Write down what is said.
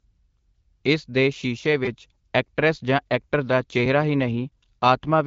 ਇਸ ਦੇ ਸ਼ੀਸ਼ੇ ਵਿਚ ਐਕਟਰੈਸ ਜਾਂ ਐਕਟਰ ਦਾ ਚਿਹਰਾ ਹੀ ਨਹੀਂ, ਆਤਮਾ